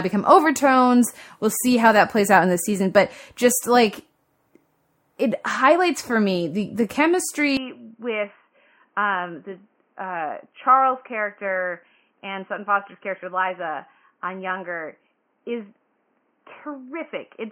become overtones. We'll see how that plays out in the season, but just like it highlights for me the the chemistry with um the uh, Charles' character and Sutton Foster's character Liza on Younger is terrific. It's